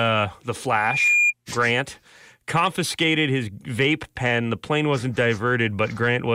uh, the Flash Grant. confiscated his vape pen. The plane wasn't diverted, but Grant